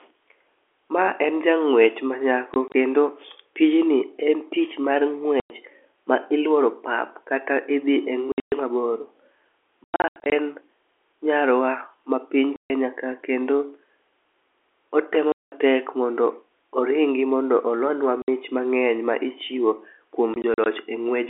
Ma en jang'wech manyako, kendo tijni en tich mar ng'wech ma iluoro pap, kata idhi e ng'weje mabor. Ma en nyarwa ma Kenya ka kendo otemo matek mondo oringi mondo olonwa mich mang'eny ma ichiwo kuom joloch e